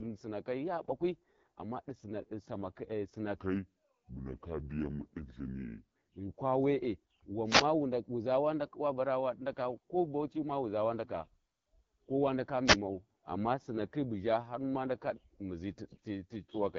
subu Sinakai ya ɓakwi amma Sinakai ci ndaka biyamu din lthiniyu wu za wa ndaka ko Bauchi ma wuzaWa ndaka miyi mdu amma Sinnakhi bu zha wa ndaka kowa ndaka kowa ndaka miyi ma'u